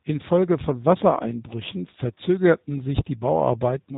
Infolge von Wassereinbrüchen verzögerten sich die Bauarbeiten